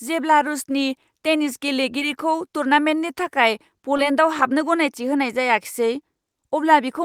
जेब्ला रूसनि टेनिस गेलेगिरिखौ टूर्नामेन्टनि थाखाय पलेन्डआव हाबनो गनायथि होनाय जायाखिसै, अब्ला बिखौ